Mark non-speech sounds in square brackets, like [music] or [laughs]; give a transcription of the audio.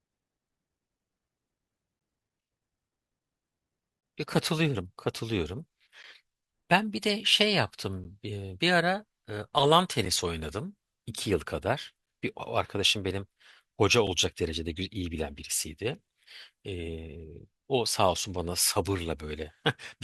E, katılıyorum, katılıyorum. Ben bir de şey yaptım. e, Bir ara e, alan tenisi oynadım. iki yıl kadar. Bir o arkadaşım benim hoca olacak derecede gü- iyi bilen birisiydi. E, o sağ olsun bana sabırla böyle [laughs] bir